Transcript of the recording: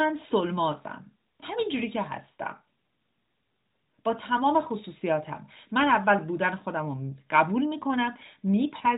من سلمازم همینجوری که هستم با تمام خصوصیاتم من اول بودن خودم رو قبول میکنم